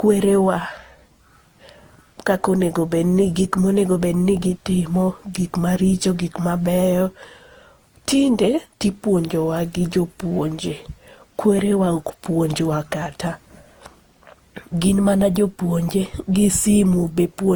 kwerewa, gik monego obedni gitimo, gik maricho, gik mabeyo, tinde tipuonjowa gi jopuonje, kwerewa ok puonjwa kata. Gin mana jopuonje, gi simu be